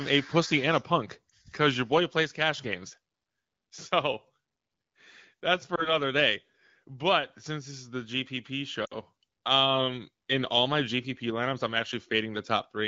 a pussy and a punk because your boy plays cash games. So that's for another day. But since this is the GPP show, um, in all my GPP lineups, I'm actually fading the top three,